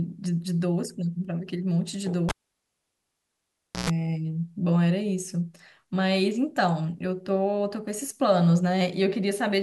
de, de doce, né? Comprava aquele monte de doce. bom, era isso. Mas então, eu tô, tô com esses planos, né? E eu queria saber